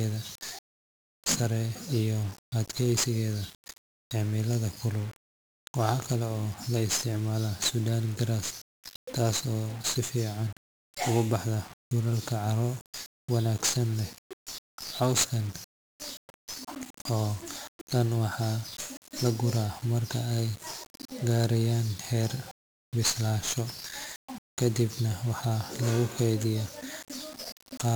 sare iyo adkeysigeeda cimilada kulul. Waxaa loo adeegsadaa si ballaaran quudinta xoolaha. waxaa kale oo la isticmalaa Sudan Grass Waa dhir aad si fiican ugu baxda dhulalka leh carro wanaagsan. Cawska dhammaan dhirtaas marka ay gaaraan heer la islaasho kaddib na waxaa lagu kaydiyaa qaabab...